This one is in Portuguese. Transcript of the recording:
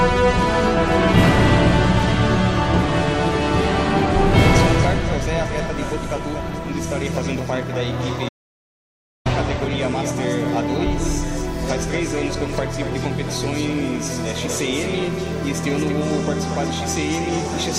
parte da equipe pela categoria Master A2. Faz três anos que eu participo de competições é, XCM e este ano vou participar de XCM e